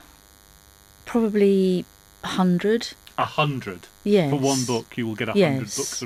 probably hundred. A hundred. Yes. For one book, you will get a hundred yes. books of